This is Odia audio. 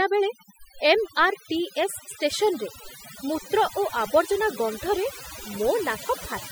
ଏମ୍.ଆର୍.ଟି.ଏସ୍. ଷ୍ଟେସନରେ ମୂତ୍ର ଓ ଆବର୍ଜନା ଗନ୍ଧରେ ମୋ ନାକ